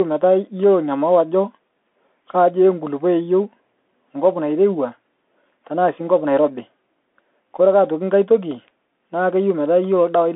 metaa iyelo inia mauwa ajoo kaa aji eenkulipo eyeu nkop nairewa tanaa sii nkop nairobii kore ake otoki nghai tokii naa keyeu metaa iyeloo ldawa